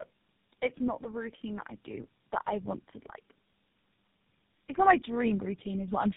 it's not the routine that I do that I want to like. It's not my dream routine, is what I'm